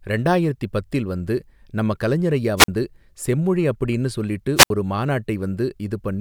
ரெண்டாயிரத்தி பத்தில் வந்து நம்ம கலைஞர் ஐயா வந்து செம்மொழி அப்படின்னு சொல்லிட்டு ஒரு மாநாட்டை வந்து இது பண்ணி